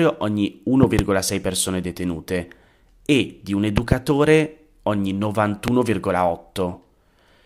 ogni 1,6 persone detenute e di un educatore ogni 91,8.